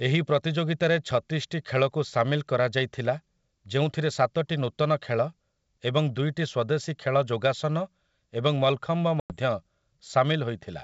ଏହି ପ୍ରତିଯୋଗିତାରେ ଛତିଶଟି ଖେଳକୁ ସାମିଲ କରାଯାଇଥିଲା ଯେଉଁଥିରେ ସାତଟି ନୂତନ ଖେଳ ଏବଂ ଦୁଇଟି ସ୍ୱଦେଶୀ ଖେଳ ଯୋଗାସନ ଏବଂ ମଲ୍‌ଖମ୍ବ ମଧ୍ୟ ସାମିଲ ହୋଇଥିଲା ।